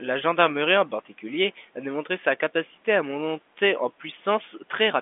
La gendarmerie en particulier a démontré sa capacité à monter en puissance très